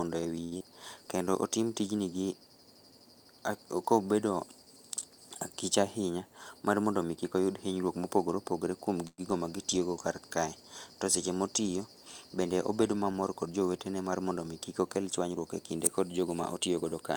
kondo e wiye, kendo otim tijni gi, a kobedo akicha ahinya mar mondomi kikoyud hinyruok mopogore opogore kwom gikmagitiyogo karkae to seche maotiyo bende obedo mamor kod jowetene mar mondomi Kik okel chwanyruok e kinde kid jogo ma otiyogodo